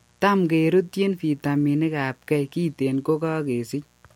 Tam kerutyin vitaminik ab K kiten ko kakesich